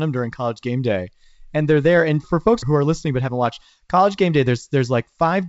them during college game day. And they're there. And for folks who are listening but haven't watched college game day, there's there's like five